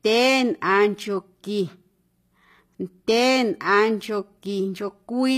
ndyeenꞌaaⁿnchonqui, ndyeenꞌaaⁿnchonquincho cwii,